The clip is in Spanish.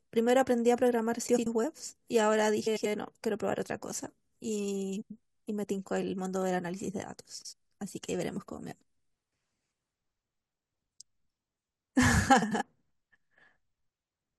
primero aprendí a programar sitios web y ahora dije, no, quiero probar otra cosa y, y me tincó el mundo del análisis de datos. Así que ahí veremos cómo me va.